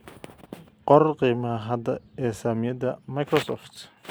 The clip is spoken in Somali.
qor qiimaha hadda ee saamiyada Microsoft